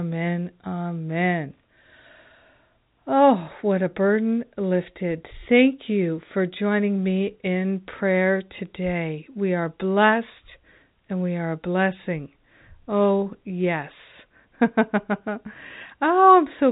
Amen. Amen. Oh, what a burden lifted. Thank you for joining me in prayer today. We are blessed and we are a blessing. Oh, yes. oh, I'm so